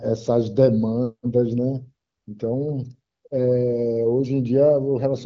essas demandas, né? Então, é, hoje em dia o relacionamento